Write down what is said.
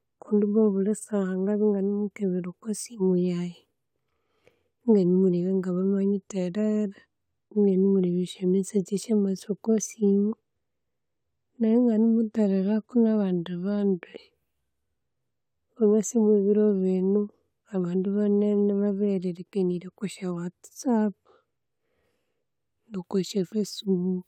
kundi ibwa obulhi saha ngabya inganemukebera okwa simu yaghi inganimulebya nga bamanyiterera, inganemulebya esyomeseji esyamasa okwo siimu, nayi ingani mutereraku nabandi bandu. Amasimu webirobiino abandu banene babeghere erikanirya okwa sya whatisapu, nokwa sya fesibuuku,